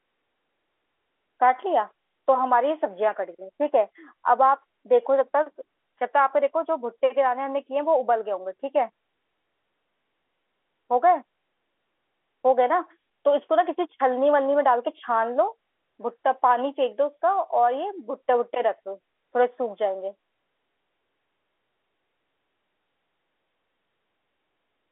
काट लिया तो हमारी ये सब्जियां कट गई ठीक है अब आप देखो जब तक जब तक आपको देखो जो भुट्टे के दाने हमने किए हैं वो उबल गए होंगे ठीक है हो गए हो गए ना तो इसको ना किसी छलनी वलनी में डाल के छान लो भुट्टा पानी फेंक दो उसका और ये भुट्टे भुट्टे रख लो थोड़े सूख जाएंगे